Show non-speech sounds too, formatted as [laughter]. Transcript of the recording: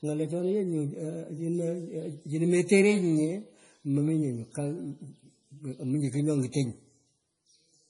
Ng'alechena yee nyu [hesitation] chino merereny. nye, nominy, nyu kagh [hesitation] mem. nye kigh nye ngiteny,